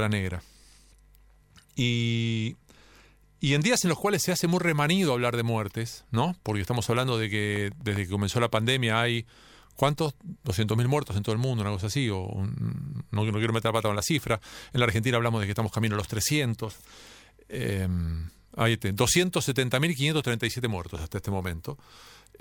la negra. Y, y en días en los cuales se hace muy remanido hablar de muertes, ¿no? Porque estamos hablando de que desde que comenzó la pandemia hay ¿Cuántos? 200.000 muertos en todo el mundo, una cosa así, no, quiero meter la pata con la cifra. En la Argentina hablamos de que estamos camino a los 300. Eh, 270.537 muertos hasta este momento.